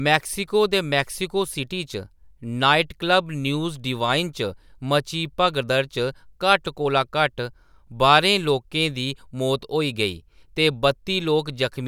Mexico दे Mexico city च nightclub News Divine च मची भगदड़ च घट्ट कोला घट्ट बारें लोकें दी मौत होई गेई ते बत्ती लोक जखमी